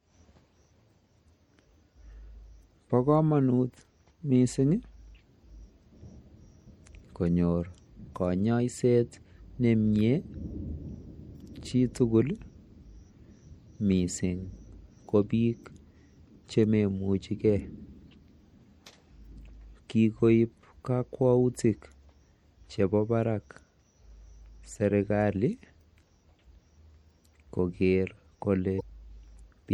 Bo kamanut missing ii konyoor kanyaiseet nemie chii tuguul ii missing ii ko biik che maimuchei gei kikoob kakwautiik chebo Barak serikali ii koger kole